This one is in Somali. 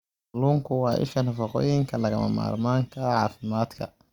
Kalluunku waa isha nafaqooyinka lagama maarmaanka u ah caafimaadka.